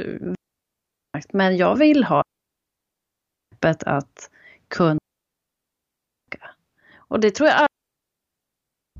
vill makt, men jag vill ha begreppet att kunna Och det tror jag alla